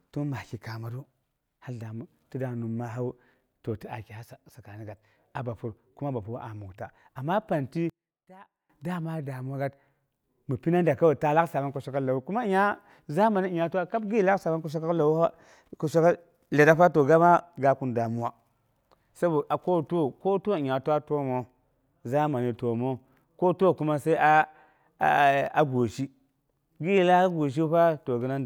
ti map kye kaamatru, ti da nim maa to ti a kyas sakani gat mar man bapyi kuma bapyi a mukta. Amma pangti panggu kowai dama damuwagat mi pinada kowai, kuma nya zamari gibilak saamang ko shok lədru, to gama ga kum damuwa. Sabo ko tiwp nyingnya, ta təming zamani təomong ko tiwo kuma aa aka goshi, gibi laak man guisifa gibi laak mi guisiwa fa to git nan